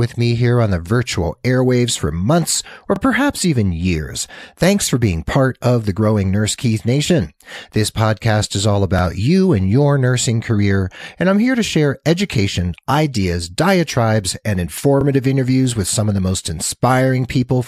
with me here on the virtual airwaves for months or perhaps even years. Thanks for being part of the growing Nurse Keith Nation. This podcast is all about you and your nursing career, and I'm here to share education, ideas, diatribes, and informative interviews with some of the most inspiring people